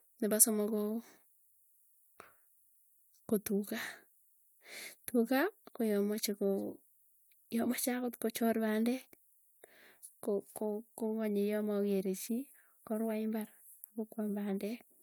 nepo somok koo, ko tuga tuga koyamoche koo yamache akot kochor pandek, ko ko koganye yamakerechii korwai imbarr pokwam pandee.